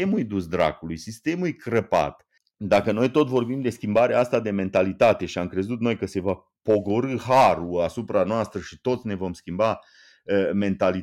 e dus dracului, sistemul e crăpat dacă noi tot vorbim de schimbarea asta de mentalitate și am crezut noi că se va pogorâ harul asupra noastră și toți ne vom schimba Uh, mentalitatea